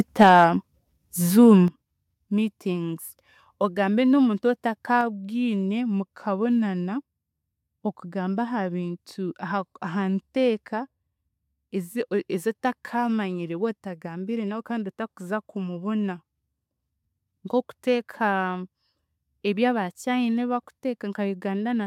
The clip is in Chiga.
zoom meetings, ogambe n'omuntu wootakaabwine mukabonana, mukagamba aha bintu ahaku aha nteeka, ezi ezootakaamanyire wootagambire nawe kandi otakuza kumubona nk'okuteeka ebya aba Chine ebi bakuteeka nka Uganda